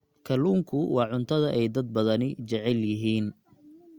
Kalluunku waa cuntada ay dad badani jecel yihiin.